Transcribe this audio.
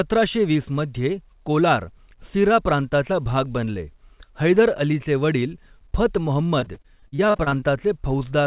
सतराशे वीस मध्ये, कोलार सिरा प्रांताचा भाग बनले, हैदर अलीचे वडील फत महंमद या प्रांताचे फौजदार